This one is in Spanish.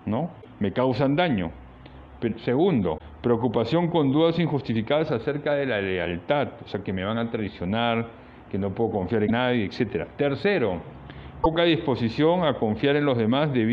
¿no? Me causan daño. segundo, preocupación con dudas injustificadas acerca de la lealtad, o sea, que me van a traicionar, que no puedo confiar nadie, etc. Tercero, poca disposición a confiar en los demás debido